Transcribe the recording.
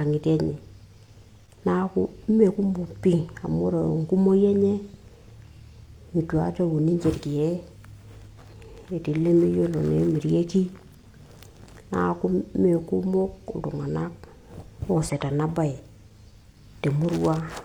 toonkang'itie enye naku imerkumok pii amu ore enkumoki enye itu aikata eun ninche irkeek netii lemeyiolo neemirieki naku mekumok iltung'anak oosita ena baye temurua